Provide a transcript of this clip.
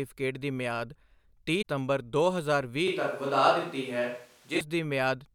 certificate ਦੀ ਮਿਆਦ ਤੀਹ ਸਤੰਬਰ ਦੋ ਹਜ਼ਾਰ ਵੀਹ ਤੱਕ ਵਧਾ ਦਿੱਤੀ ਹੈ, ਜਿਸ ਦੀ ਮਿਆਦ